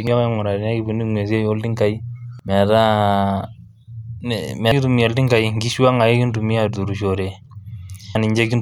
iyiok aing'uraa tenaa ekitum esiai oltinkai metaa me metaa aitumia iltinkai inkishuang ake kintumia aturishore ninche